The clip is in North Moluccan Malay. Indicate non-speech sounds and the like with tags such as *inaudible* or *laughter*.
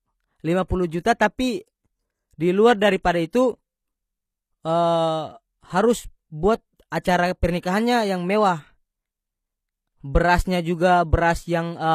lima puluh juta tapi di luar daripada itu *hesitation* harus buat acara pernikahannya yang mewah brasnya juga bras yang